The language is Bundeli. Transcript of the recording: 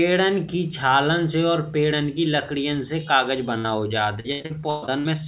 पेदां की छलन से और पेदां की लकड़ियां से कागज बनाओ जात है। जैस पौधन में